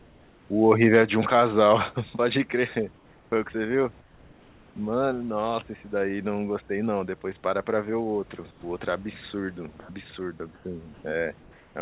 O horrível é de um casal, pode crer. Foi o que você viu? Mano, nossa, esse daí não gostei não. Depois para pra ver o outro. O outro é absurdo, absurdo, absurdo. É, é